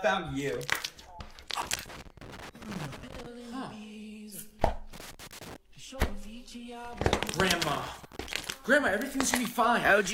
found you. Grandma. Grandma, everything's gonna be fine. How'd you